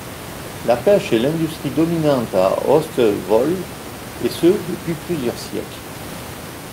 La pêche est l'industrie dominante à Austevoll, et ce depuis plusieurs siècles.